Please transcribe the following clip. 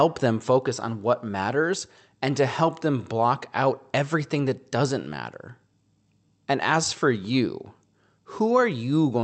help them focus on what matters and to help them block out everything that doesn't matter. And as for you, who are you going